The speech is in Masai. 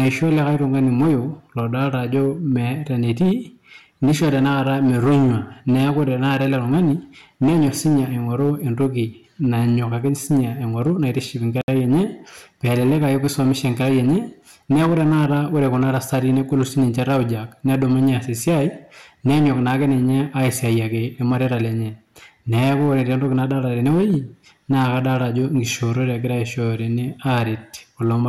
naisho lekae tung'ani moyo odolita Ajo meeat enetii nishoo metonyua neeku ore tanakata ele tung'ani nenyok aing'oru entoki nanyok sininye aing'oru naitiship enkerai enye elelek aa pisomesha enkerai enye neeku ore Kuna tasati negolu tauja nedumunye aas esiai nenyok naake ninye aisiayiaki irmareita lenye neeku ore entoki nadolita tene naa nkishorot egirai aishoyo teene aret kulo mareitaa